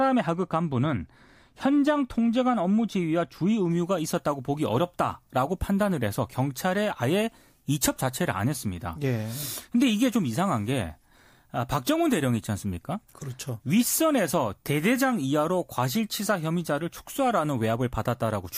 사람의 하급 간부는 현장 통제관 업무 지휘와 주의 의무가 있었다고 보기 어렵다라고 판단을 해서 경찰에 아예 이첩 자체를 안 했습니다. 예. 근데 이게 좀 이상한 게 아, 박정훈 대령 이 있지 않습니까? 그렇죠. 윗선에서 대대장 이하로 과실치사 혐의자를 축소하라는 외압을 받았다라고